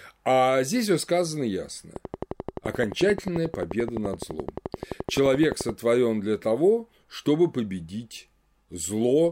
А здесь все сказано ясно. Окончательная победа над злом. Человек сотворен для того, чтобы победить зло,